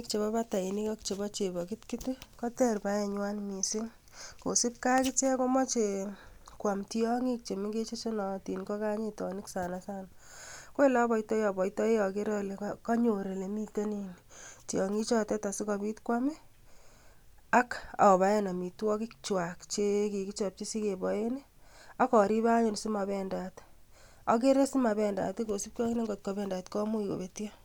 chebobatainikak chebo chepokitkit, koter boenywai. Ngikenik cheb batainik ak chebo chepokitkit koter baenywai mising, kosupkei ak ichek komachei koam tiong'ik chemengech che naatin kokanyitonik sanasana. Ko ole aboitoi, aboitoi agere ale kanyor yemitei tiong'ik chotet asikobit koam. Ak abaen amitwagik kwai chekikichopchi sigeboen. Ak aribe anyu simabendat. Agere simabendat kosupkei ne nvot ko bendat komuch kobetyo.